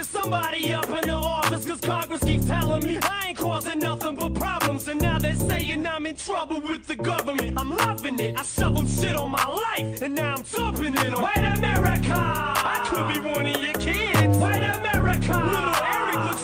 somebody up in the office, cause Congress keeps telling me I ain't causing nothing but problems. And now they're saying I'm in trouble with the government. I'm loving it, I shoveled shit on my life, and now I'm dumping it on.